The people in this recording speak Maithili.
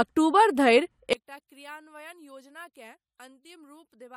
अक्टूबर धरि, एकटा क्रियान्वयन योजनाकेँ अन्तिम रूप